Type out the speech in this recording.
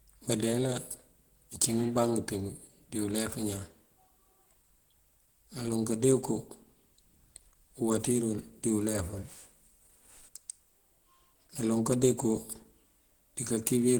Bandeela ací ngëbaŋ ngëtëb dí ulef ñaan. Naloŋ kandee unkoo uwáaţi rul dí uleful naloŋ kandee koo dikakibirul